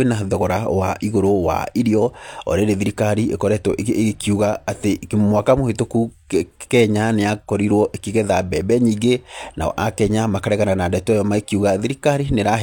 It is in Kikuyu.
kwĩna thogora wa igũrũ wa irio, o rĩrĩ thirikari ĩgĩkoretwo ĩgĩkĩũga atĩ mwaka mũhĩtũku Kenya nĩ yakorirwo ĩgĩkĩgetha mbembe nyingĩ. Nao akenya makaregana na ndeto ĩyo magĩkĩũga thirikari nĩ